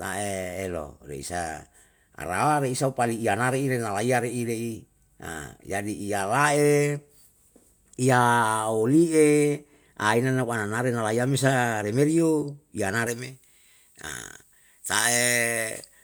tae elo, reisa arawa reisau pali iyana re nalaya reire rei, jadi iyanla'e, iyaoli'e, a oli'e aina nau ana nare yalam sa remeri yo, yanare me. ta'e